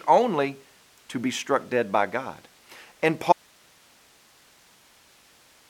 only to be struck dead by God. And Paul